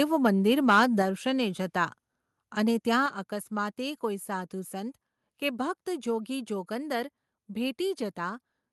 દેવમંદિરમાં દર્શને જતા, અને ત્યાં અકસ્માતે કોઈ સાઘુ સંત કે ભક્ત જોગી જોગંદર, ભેટી જતા